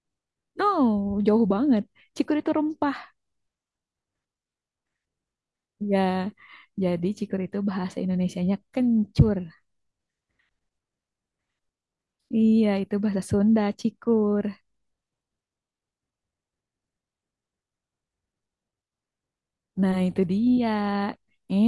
No, jauh banget. Cikur itu rempah. Ya, jadi cikur itu bahasa Indonesianya kencur. Iya, itu bahasa Sunda, cikur. Nah, itu dia.